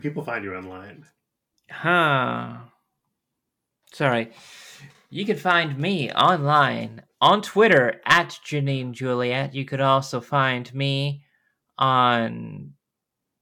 people find you online? Huh. Sorry. You can find me online on Twitter at Janine Juliet. You could also find me on.